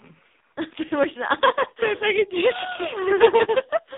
to je možná. to je taky těžký.